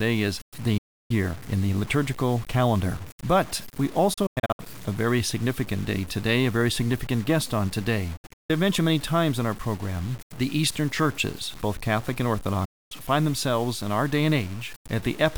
today is the year in the liturgical calendar. But we also have a very significant day today, a very significant guest on today. As I've mentioned many times in our program, the Eastern churches, both Catholic and Orthodox, find themselves in our day and age at the